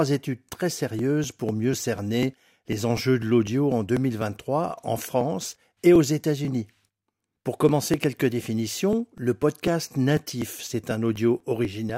études très sérieuses pour mieux cerner les enjeux de l'audio en 2023 en France et aux États-Unis. Pour commencer quelques définitions, le podcast natif, c'est un audio original